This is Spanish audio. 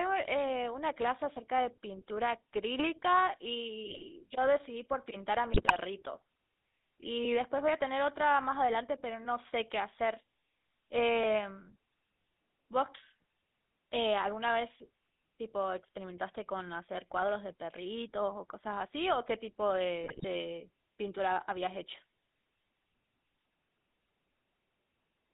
fue eh, una clase acerca de pintura acrílica y yo decidí por pintar a mi perrito. Y después voy a tener otra más adelante, pero no sé qué hacer. Eh, ¿vos Eh, ¿alguna vez, tipo, experimentaste con hacer cuadros de perritos o cosas así? ¿O qué tipo de, de pintura habías hecho?